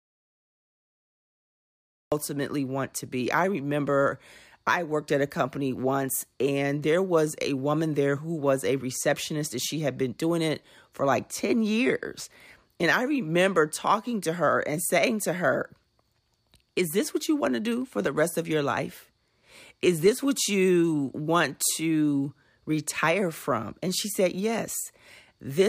ultimately want to be? I remember I worked at a company once and there was a woman there who was a receptionist and she had been doing it for like 10 years. And I remember talking to her and saying to her, Is this what you want to do for the rest of your life? Is this what you want to retire from? And she said, Yes, this